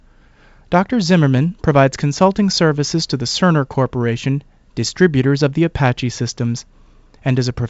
Dr. Zimmerman provides consulting services to the Cerner Corporation, distributors of the Apache systems, and is a